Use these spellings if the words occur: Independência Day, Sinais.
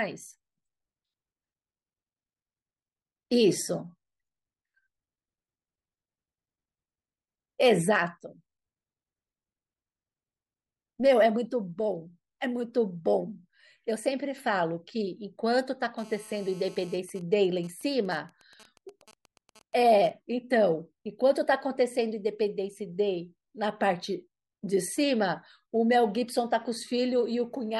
Sinais? Isso, exato. Meu, é muito bom. É muito bom. Eu sempre falo que enquanto está acontecendo Independência Day lá em cima, é, então, enquanto está acontecendo Independência Day na parte de cima, o Mel Gibson tá com os filhos e o cunhado